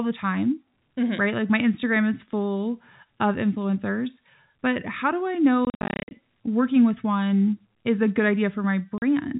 the time, mm-hmm. right? Like my Instagram is full of influencers, but how do I know that working with one is a good idea for my brand?